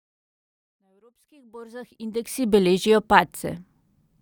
Na evropskih borzah indeksi beležijo padce.